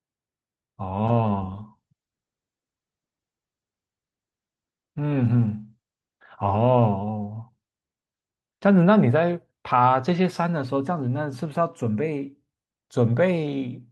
哦，嗯嗯，哦，这样子，那你在爬这些山的时候，这样子，那是不是要准备准备